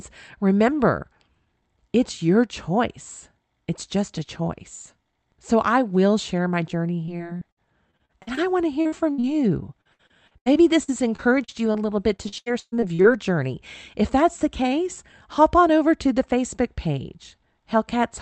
remember, it's your choice. It's just a choice. So I will share my journey here, and I want to hear from you. Maybe this has encouraged you a little bit to share some of your journey. If that's the case, hop on over to the Facebook page, Hellcats